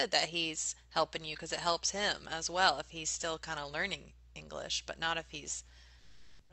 that he's helping you because it helps him as well if he's still kind of learning English, but not if he's